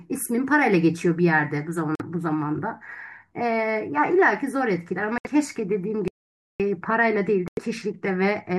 ismin parayla geçiyor bir yerde bu zaman bu zamanda. E, ya illaki zor etkiler ama keşke dediğim e, parayla değil kişilikle ve